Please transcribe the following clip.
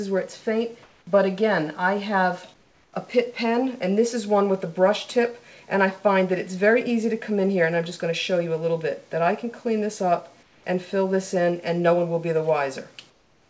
where it's faint, but again, I have a PITT pen, and this is one with the brush tip, and I find that it's very easy to come in here, and I'm just going to show you a little bit, that I can clean this up and fill this in, and no one will be the wiser.